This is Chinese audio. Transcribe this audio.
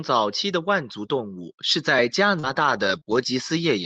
早期的腕足动物是在加拿大的伯吉斯页